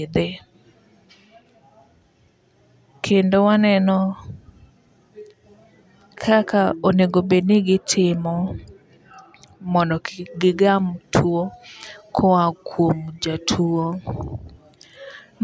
Kendo waneno kaka onego bed ni gitimo mondo kik gigam tuo koa kuom jatuo ka kuom jatuo